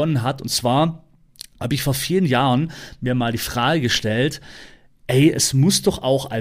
begonnen hat. Und zwar habe ich vor vielen Jahren mir mal die Frage gestellt, ey, es muss doch auch